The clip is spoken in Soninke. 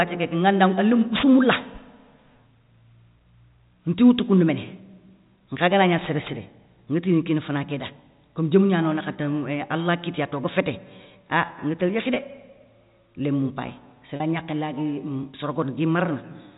wathia kéta ŋa nda lémou koussou moula nti woutou koundou méné nkha ganagna sér siré gna, ŋa tini nkina fana ké da kom diomou gna no nakha tane, allah kitiya ta oga fété, ah nŋa télé yékhi dé, lémou mpayi, séla gnakhé lagui, i sorogono, gui marana